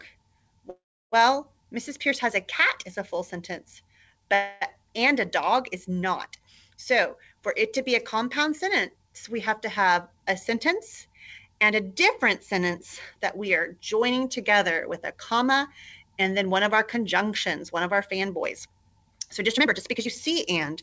Well, Mrs. Pierce has a cat is a full sentence, but and a dog is not. So for it to be a compound sentence, we have to have a sentence and a different sentence that we are joining together with a comma and then one of our conjunctions, one of our fanboys. So just remember, just because you see and,